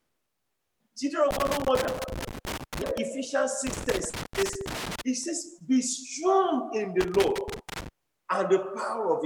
Children of God, no wonder when Ephesians 6:10 says, "He says, be strong in the Lord and the power of